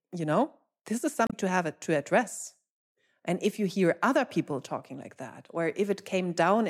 you know, this is something to have it to address. And if you hear other people talking like that, or if it came down